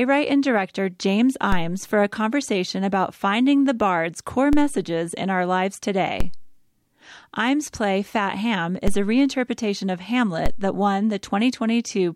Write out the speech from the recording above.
playwright and director James Ijames for a conversation about finding the bard's core messages in our lives today. Ijames' play Fat Ham is a reinterpretation of Hamlet that won the 2022